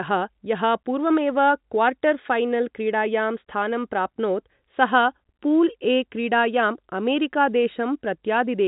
यः पूर्वमेव quarter final क्रीडायां स्थानं प्राप्नोत्, सः पूल् ए क्रीडायाम् अमेरिका देशं प्रत्यादिदेश।